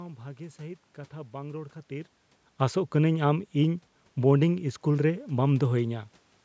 ᱵᱷᱟᱜᱮ ᱥᱟᱹᱦᱤᱛ ᱠᱟᱛᱷᱟ ᱵᱟᱝ ᱨᱚᱲ ᱠᱷᱟᱹᱛᱤᱨ ᱟᱥᱚᱜ ᱠᱟᱹᱱᱟᱹᱧ ᱟᱢ ᱤᱧ ᱵᱳᱰᱤᱝ ᱤᱥᱠᱩᱞ ᱨᱮ ᱵᱟᱢ ᱫᱚᱦᱚᱭᱤᱧᱟ ?